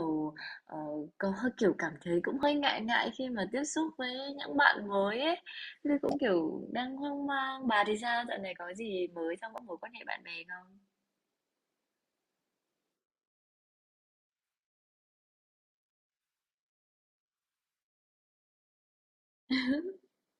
đầu ờ, có hơi kiểu cảm thấy cũng hơi ngại ngại khi mà tiếp xúc với những bạn mới ấy. Tôi cũng kiểu đang hoang mang. Bà thì sao? Dạo này có gì mới trong các mối quan hệ bạn bè không?